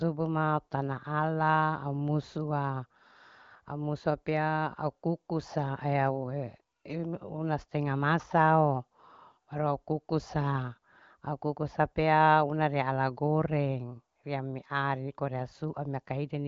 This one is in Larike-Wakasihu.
subu ma au tana ala. au musua. au musua pea au kukusa eyau inu una stenga amasao roou kukusa au kukusa pea au una re ala goreng pea mia ari riko rea suua maka mekaniko